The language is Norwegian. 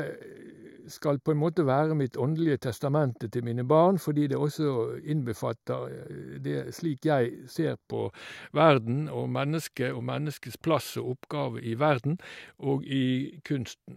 skal på en måte være mitt åndelige testamente til mine barn, fordi det også innbefatter det slik jeg ser på verden og mennesket og menneskets plass og oppgave i verden, og i kunsten.